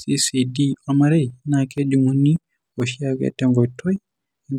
ePCCD ormarei naa kejung'uni oshiake tenkoitoi